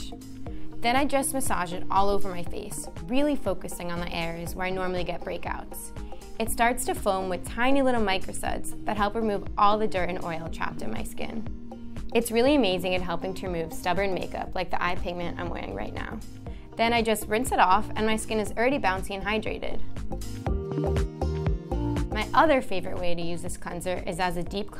Then I just massage it all over my face, really focusing on the areas where I normally get breakouts. It starts to foam with tiny little microsuds that help remove all the dirt and oil trapped in my skin. It's really amazing at helping to remove stubborn makeup like the eye pigment I'm wearing right now. Then I just rinse it off and my skin is already bouncy and hydrated other favorite way to use this cleanser is as a deep